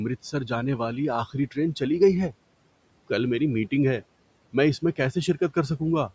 امرتسر جانے والی آخری ٹرین چلی گئی ہے؟ کل میری میٹنگ ہے، میں اس میں کیسے شرکت کر سکوں گا؟